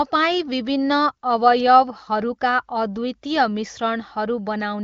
तपाईँ विभिन्न अवयवहरूका अद्वितीय मिश्रणहरू बनाउने